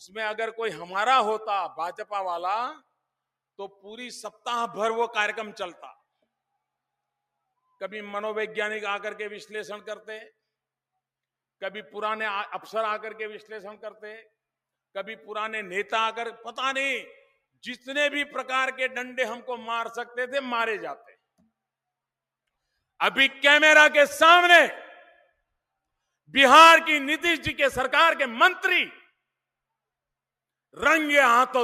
उसमें अगर कोई हमारा होता भाजपा वाला तो पूरी सप्ताह भर वो कार्यक्रम चलता कभी मनोवैज्ञानिक आकर के विश्लेषण करते कभी पुराने अफसर आकर के विश्लेषण करते कभी पुराने नेता आकर पता नहीं जितने भी प्रकार के डंडे हमको मार सकते थे मारे जाते अभी कैमरा के सामने बिहार की नीतीश जी के सरकार के मंत्री रंगे हाथों